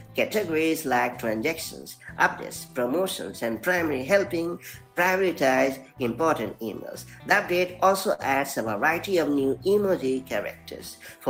categories like transactions, updates, promotions, and primary helping prioritize important emails. The update also adds a variety of new emoji characters.